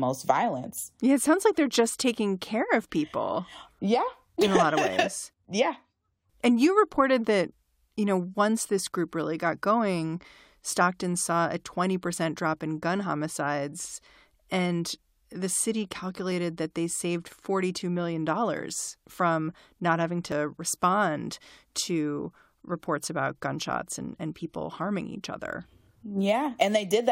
most violence. Yeah, it sounds like they're just taking care of people. Yeah. In a lot of ways. yeah. And you reported that you know, once this group really got going, Stockton saw a 20% drop in gun homicides, and the city calculated that they saved $42 million from not having to respond to reports about gunshots and, and people harming each other. Yeah, and they did